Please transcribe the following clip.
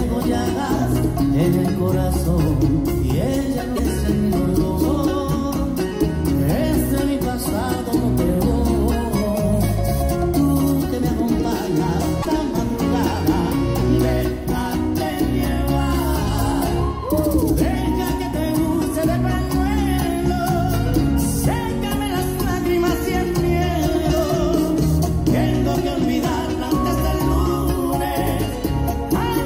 tengo llagas en el corazón.